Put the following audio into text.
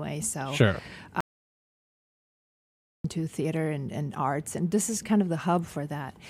So sure. into theater and, and arts, and this is kind of the hub for that.